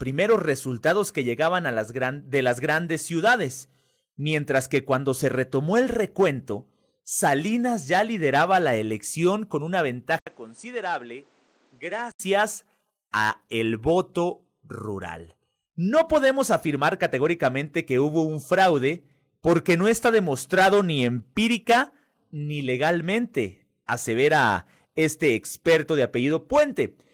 primeros resultados que llegaban de las grandes ciudades, mientras que cuando se retomó el recuento, Salinas ya lideraba la elección con una ventaja considerable gracias a el voto rural. No podemos afirmar categóricamente que hubo un fraude porque no está demostrado ni empírica ni legalmente, asevera este experto de apellido Puente,